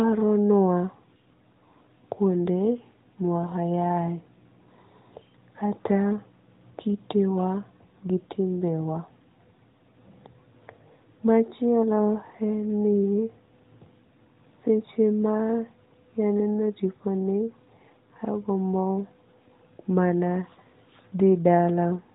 paro nwa kuonde ma wayae. Kata kitewa gi timbe wa. Machielo en ni seche ma aneno tiponi agombo mana dhi dala